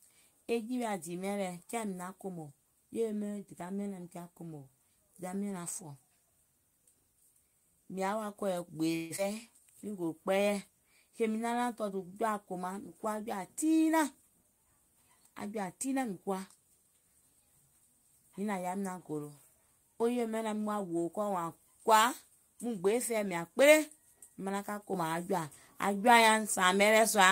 E yìwìà dìì mɛ̀ lɛɛ̀, kiàŋ mìŋ naŋ kòmò. Yèye miɔ̀ŋ wo dèda miɔ̀ŋ naim kià kòmò. Dèda miɔ̀ŋ naŋ fɔ̀. Mìŋ yaà wa kɔ̀ɔ̀yɛ̀ gbèè fɛi, miŋ gò kpɛɛyɛ̀, yèè mìŋ naàŋ tɔ̀ɔ̀tù aŋ jɔ̀à kòmaŋ, mìŋ kuwa jɔ̀ȧ tiinàŋ, aŋ jɔ̀à tiinàŋ ììm kuwa, nyiŋ nàŋ yaȧim naȧŋ gòlò. Wo yèye miɔ̀ŋ naim wa gbòò kɔɔ wààŋ kɔ̀à muŋ gbeè fɛi mìàŋ kpele, manaŋ ka kòmàŋ aŋ jɔ̀à, aŋ jɔ̀à nyaŋ sààmɛ lɛɛ̀ sùà,